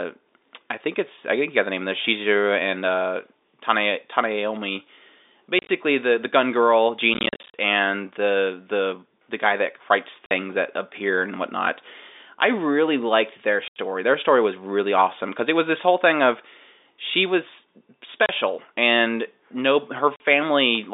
I think it's I think you got the name of the Shizuru and uh, Tane Taneomi basically the the gun girl genius and the the the guy that writes things that appear and whatnot. I really liked their story. Their story was really awesome because it was this whole thing of she was special and no her family